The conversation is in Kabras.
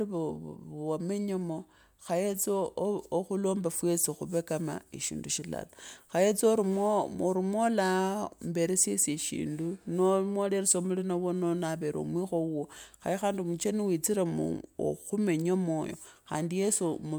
va wamenya mo, khaetsa okhulombe fwesi khuvetsa kama eshindu shilala, khaetsa mwo mwolaamberesia isye shindu noo mwo leresia mulina wuwo noo navere omwikho wuwo, khae khandi mucheni wiitsire okhumenyamo ayo khaendi yesi mave